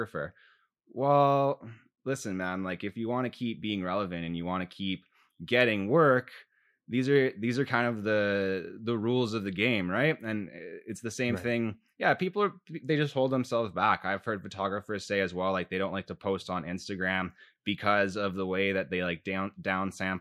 well listen man like if you want to keep being relevant and you want to keep getting work these are these are kind of the the rules of the game right and it's the same right. thing yeah people are they just hold themselves back i've heard photographers say as well like they don't like to post on instagram because of the way that they like down down